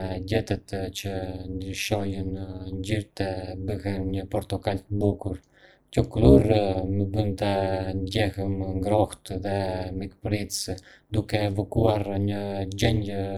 gjethet që ndryshojnë ngjyrë dhe bëhen një portokall të bukur. Kjo kulur më bën të ndjehem ngrohtë dhe mikpritës, duke evokuar një ndjenjë